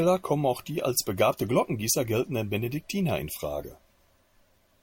kommen auch die als begabte Glockengießer geltenden Benediktiner in Frage.